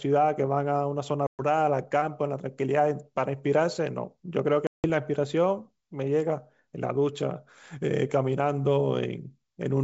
ciudad, que van a una zona rural, al campo, en la tranquilidad, en- para inspirarse. No, yo creo que la inspiración me llega en la ducha, eh, caminando, en, en un